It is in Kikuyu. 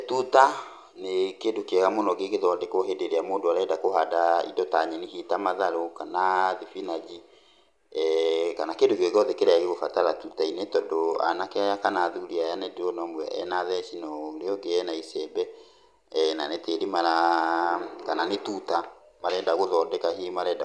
Tuta nĩ kĩndũ kĩega mũno gĩgĩthondekwo hĩndĩ ĩrĩa mũndũ arenda kũhanda indo ta nyeni hihi ta matharũ, kana thibinanji, kana kĩndũ o gĩothe kĩrĩa gĩgũbatara tuta-inĩ, tondũ anake aya kana athuri aya nĩndĩrona ũmwe ena theci na ũrĩa ũngĩ ena icembe, na nĩ tĩiri mara, kana nĩ tuta marenda gũthondeka, hihi marenda